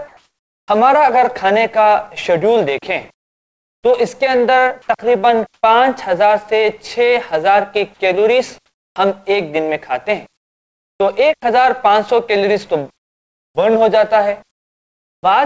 हमारा अगर खाने का शेड्यूल देखें तो इसके अंदर तकरीबन 5000 से 6000 की कैलोरीज हम एक दिन में खाते हैं तो 1500 कैलोरीज तो बर्न हो जाता है बाद